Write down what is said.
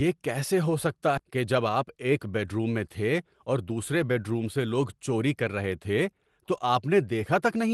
کیسے ہو سکتا کہ جب آپ ایک بیڈ روم میں تھے اور دوسرے بیڈ روم سے لوگ چوری کر رہے تھے، تو آپ نے دیکھا تک